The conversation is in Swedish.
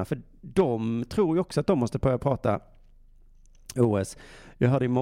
för de tror ju också att de måste börja prata OS. Jag hörde i